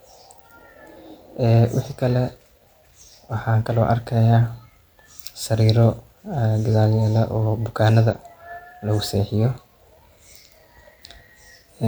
wixi kale waxaa kale oo aan arkaaya sariiro gadaal yaala oo bukaanada lagu seexiyo,